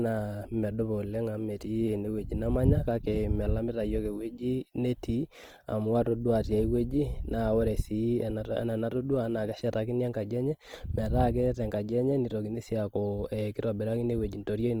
naa medupa oleng amu metii enewueji namanya kake melamita iyiok ewueji netii amu atodua tiae wueji naa ore sii enaa enatodua naa keshetakini enkaji enye metaa keeta enkaji enye nitokini sii aaku eh kitobirakini ewueji nitoriei